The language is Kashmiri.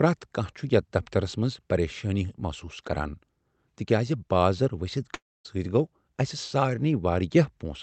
پریتھ کانہہ چھُ یتھ دفترس منٛز پریشانی محسوس کران تکیاز بازر ؤستھ سۭتۍ گوٚو اسہ سارنے واریاہ پونسہٕ